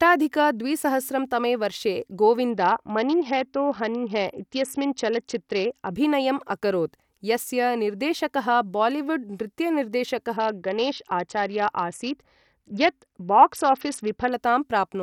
अष्टाधिक द्विसहस्रं तमे वर्षे गोविन्दा 'मनी है तो हनी है' इत्यस्मिन् चलच्चित्रे अभिनयम् अकरोत्, यस्य निर्देशकः बालीवुड् नृत्यनिर्देशकः गणेश आचार्या आसीत्, यत् बाक्स् आफिस् विफलतां प्राप्नोत्।